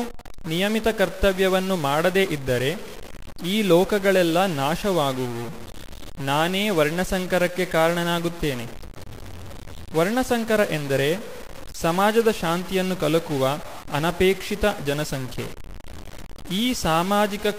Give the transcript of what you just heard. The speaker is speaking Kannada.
ನಿಯಮಿತ ಕರ್ತವ್ಯವನ್ನು ಮಾಡದೇ ಇದ್ದರೆ ಈ ಲೋಕಗಳೆಲ್ಲ ನಾಶವಾಗುವು ನಾನೇ ವರ್ಣಸಂಕರಕ್ಕೆ ಕಾರಣನಾಗುತ್ತೇನೆ ವರ್ಣಸಂಕರ ಎಂದರೆ ಸಮಾಜದ ಶಾಂತಿಯನ್ನು ಕಲಕುವ ಅನಪೇಕ್ಷಿತ ಜನಸಂಖ್ಯೆ ಈ ಸಾಮಾಜಿಕ